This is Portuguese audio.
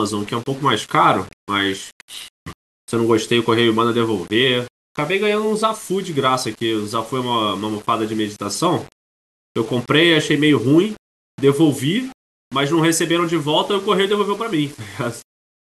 que é um pouco mais caro, mas se eu não gostei, o correio manda devolver. Acabei ganhando um Zafu de graça aqui. O Zafu é uma, uma almofada de meditação. Eu comprei, achei meio ruim, devolvi, mas não receberam de volta e o correio devolveu pra mim, tá ligado?